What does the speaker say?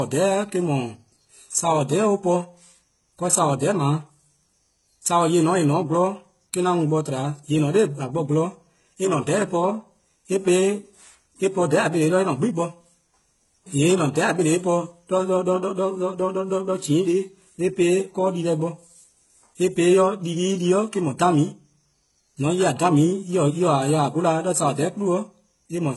saworn-dhororn'+ eh-: 'dhu, saworn-dhororn'+ or po-a, saworn-dhororn :dao', saworn: :yih :en :ne-a :ne-a 'nor :gwlor me-: 'an mu 'de bo-dih tba-', :yih :en :ne-a 'nor :a bo gwlor en-' :dhororn'+ en po-a, en po-ih, en po :dhororn'+ :neheh' 'do en-' 'gbu+ bo, :yee' en-' :dhororn' :neheh' en po-a 'de :chen-' buh+ en po-eh 'do dii-deh bo. En po-eh dii-deh+ eh di-a me-: 'dhu 'dhamu'a+. :mor :on 'ye 'dhamu'a+ en taa ya gola 'de saworn-dhororn'+ nyne bo-', :yee' eh mor